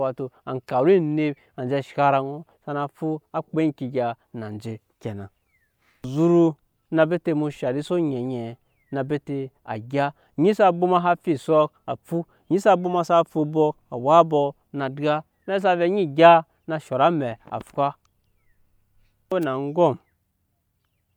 wato ankaru eneb anje shara sana fu á kpa eŋke egya na nje kenan zuru na bete mu sharise oŋɛŋɛ na bete a gya onyi sa bwoma sa fu ensɔk a fu onyi sa bwoma sa fu obɔk a wak abɔk na dya amɛk sa vɛɛ eni dya na shɔt amɛ a fwa ema we na aŋgɔm